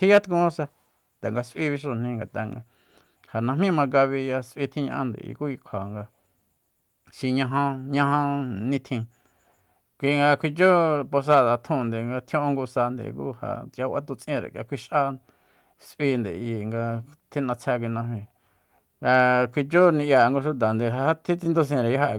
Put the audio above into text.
tjiyatkunsa tanga s'ui'e bixujnijin ngat'a nga ja najmí makabiya s'ui tjiña'ande ku kui kjua nga xi ñaja-ñaja nitjin kui nga ja kjuichú posada tjunde nga tjia'úngusande ku ja kjia kuatutsinre kjuix'a s'uinde ayi nga tji'natsje kui najmi nga ja kjuichú ni'ya'e ngu xutande ja ja tjitsindusinre yajo'e